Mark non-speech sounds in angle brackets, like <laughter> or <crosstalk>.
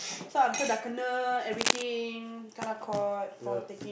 <noise> so after everything kenna caught for taking